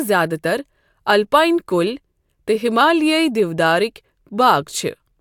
زیادٕ تَر الپائن کُلۍ تہٕ ہمالیٲئی دیودارٕکۍ باغ چھِ۔ ۔